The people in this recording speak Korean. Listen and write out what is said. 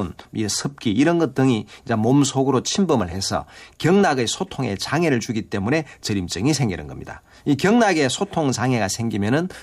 습기 이런 것 등이 몸 속으로 침범을 해서 경락의 소통에 장애를 주기 때문에 저림증이 생기는 겁니다. 이경락의 소통 장애가 생기면은